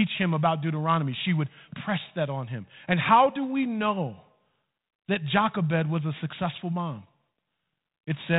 teach him about Deuteronomy, she would press that on him. And how do we know that Jochebed was a successful mom? It